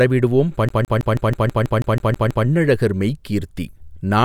பரவிடுவோம் பண்ணழகர் மெய்க்கீர்த்தி